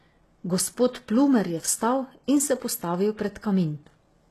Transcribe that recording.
Gospod Plumer je vstal in se postavil pred kamin.